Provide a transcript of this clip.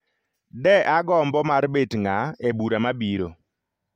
De agombo mar bet ng'a e bura mabiro.